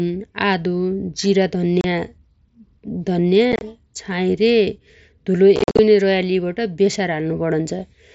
आदो, जिरा धन्या, धन्नया छाइ रे धुलो एगुइनै रयालीबट बेसार हाल्नु पणन्छ ।